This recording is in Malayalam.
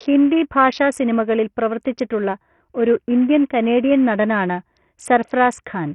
ഹിന്ദി ഭാഷാ സിനിമകാളിൽ പ്രവർത്തിച്ചിട്ടുള്ള ഒരു ഇന്ത്യൻ കനേഡിയൻ നടനാണ് സർഫറാസ് ഖാൻ.